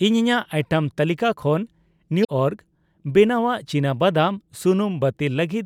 ᱤᱧ ᱤᱧᱟᱜ ᱟᱭᱴᱮᱢ ᱛᱟᱹᱞᱤᱠᱟ ᱠᱷᱚᱱ ᱱᱤᱣᱴᱨᱤᱚᱨᱜ ᱵᱮᱱᱟᱣᱟᱜ ᱪᱤᱱᱟᱵᱟᱫᱟᱢ ᱥᱩᱱᱩᱢ ᱵᱟᱹᱛᱤᱞ ᱞᱟᱹᱜᱤᱫ